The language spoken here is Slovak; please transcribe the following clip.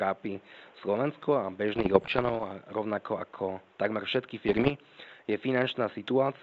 trápi Slovensko a bežných občanov a rovnako ako takmer všetky firmy, je finančná situácia